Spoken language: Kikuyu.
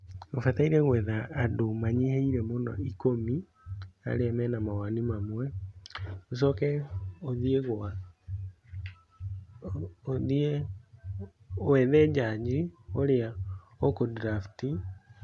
Ũbataire guetha andũ manyihĩire mũno ikũmi, arĩa marĩ na maoni mamwe, ũcoke ũthie wethe njanji ũrĩa ũkũ draft